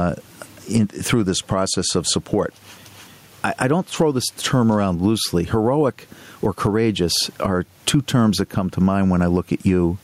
in, through this process of support. I, I don't throw this term around loosely. Heroic or courageous are two terms that come to mind when I look at you,